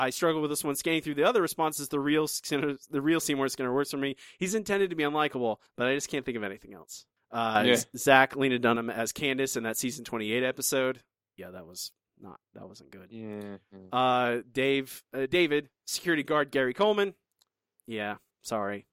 struggle with this one." Scanning through the other responses, the real Skinner, the real Seymour Skinner works for me. He's intended to be unlikable, but I just can't think of anything else. Uh, yeah. Zach Lena Dunham as Candace in that season 28 episode. Yeah, that was not that wasn't good. Yeah. Uh, Dave, uh, David, security guard Gary Coleman. Yeah, sorry,